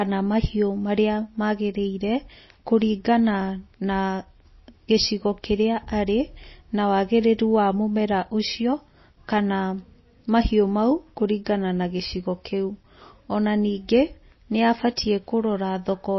kana mahiũ marĩa magĩrĩire, kũringana na gĩcigo kĩrĩa arĩ, na wagĩrĩrũ wa mũmera ũcio, kana mahiũ maũ, kũringana na gĩcigo kĩũ. Ona ningĩ, nĩ abatiĩ kũrora thoko